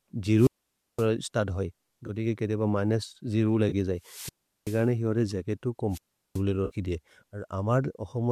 जेरो स्तर्त् होय्। दोति के मिनुस् जेरो लगे जये हिहते जेकेतु हुले रखिदेउ अरो अमर् अहमोद्